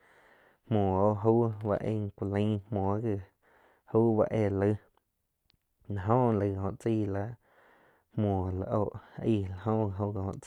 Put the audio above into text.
muoh oh aug ba aing ku laig muoh, muoh gi aug bá éh laig la oh gi tsaí mhuo la oh aih la oh gi oh kó